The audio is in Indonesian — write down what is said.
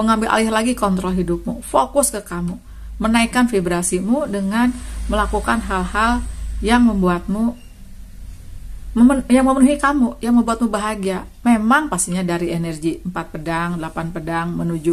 mengambil alih lagi kontrol hidupmu fokus ke kamu menaikkan vibrasimu dengan melakukan hal-hal yang membuatmu yang memenuhi kamu, yang membuatmu bahagia. Memang pastinya dari energi 4 pedang, 8 pedang menuju